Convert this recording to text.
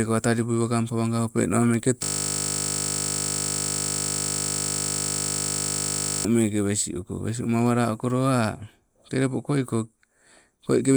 peekawa talipui waking pawa gaupenawa meke meke wesi uko. Wesiuma awa lauko ha, te napo koike koi